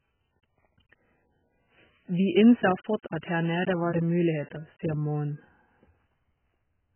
Vi innså fort at her nede var det muligheter, sier Moen.